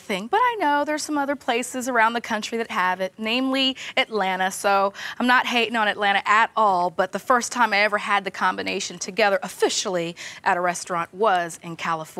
thing, but I know there's some other places around the country that have it, namely Atlanta. So I'm not hating on Atlanta at all, but the first time I ever had the combination together officially at a restaurant was in California.